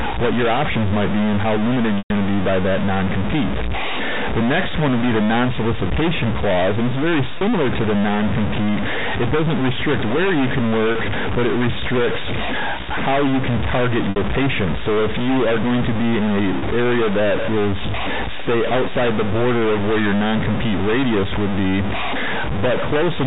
what your options might be and how limited going to be by that non compete. The next one would be the non solicitation clause, and it's very similar to the non compete. It doesn't restrict where you can work, but it restricts how you can target your patients. So if you are going to be in an area that is, say, outside the border of where your non compete radius would be, but close